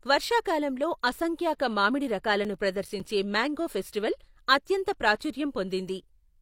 వర్షాకాలంలో అసంఖ్యాక మామిడి రకాలను ప్రదర్శించే మ్యాంగో ఫెస్టివల్ అత్యంత ప్రాచుర్యం పొందింది.